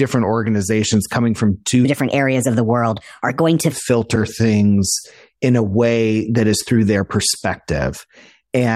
different organizations coming from two different areas of the world are going to filter things in a way that is through their perspective.